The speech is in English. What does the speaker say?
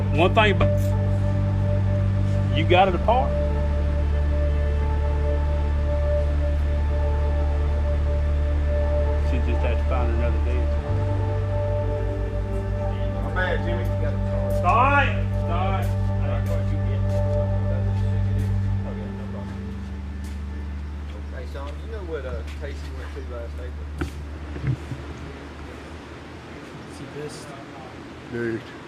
one thing about you got it apart. She just had to find another deal. My bad, Jimmy. he pissed? Dude.